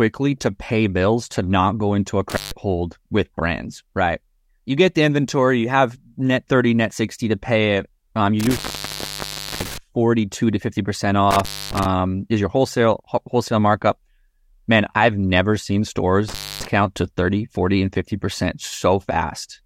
quickly to pay bills to not go into a credit hold with brands, right? You get the inventory, you have net 30, net 60 to pay it. Um, you're 42 to 50% off um, is your wholesale ho- wholesale markup. Man, I've never seen stores discount to 30, 40, and 50% so fast.